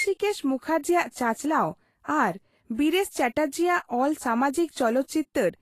ᱨᱤᱥᱤᱠᱮᱥ ᱢᱩᱠᱷᱟᱨᱡᱤᱭᱟᱜ ᱪᱟᱪᱟᱞᱟᱣ ᱟᱨ ᱵᱤᱨᱮᱥ ᱪᱮᱴᱟᱨᱡᱤᱭᱟᱜ ᱚᱞ ᱥᱟᱢᱟᱡᱤᱠ ᱪᱚᱞᱚᱛᱪᱤᱛᱟᱹᱨ